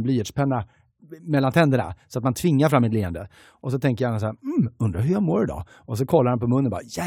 blyertspenna mellan tänderna så att man tvingar fram ett leende. Och så tänker jag så här, mm, undrar hur jag mår idag? Och så kollar han på munnen och bara,